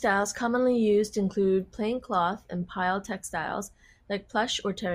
Textiles commonly used include plain cloth and pile textiles like plush or